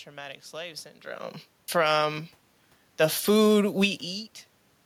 traumatic slave syndrome from the food we eat.